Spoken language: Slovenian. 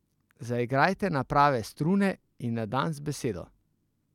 Zaigrajte na prave strune in na dan z besedo!